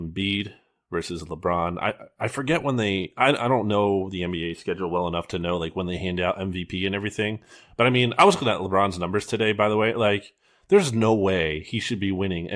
Embiid versus LeBron. I I forget when they. I I don't know the NBA schedule well enough to know like when they hand out MVP and everything. But I mean, I was looking at LeBron's numbers today. By the way, like there's no way he should be winning